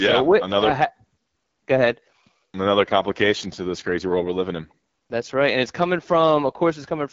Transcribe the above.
Yeah. another. Uh, ha- go ahead. Another complication to this crazy world we're living in. That's right, and it's coming from. Of course, it's coming